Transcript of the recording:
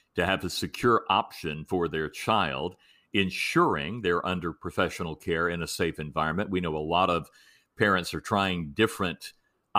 to have a secure option for their child, ensuring they're under professional care in a safe environment. We know a lot of parents are trying different